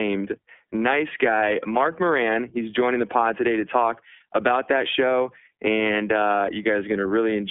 proclaimed nice guy, Mark Moran. He's joining the pod today to talk about that show and uh, you guys are going to really